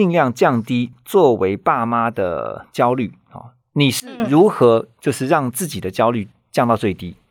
尽量降低作为爸妈的焦虑啊。你是如何就是让自己的焦虑降到最低？